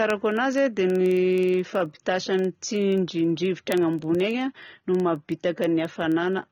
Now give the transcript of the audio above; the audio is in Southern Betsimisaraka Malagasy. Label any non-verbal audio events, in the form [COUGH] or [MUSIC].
anazy dia ny [HESITATION] fahavitasan'ny tsindrin-drivotra eny ambony eny a no mampibitaka ny hafanana.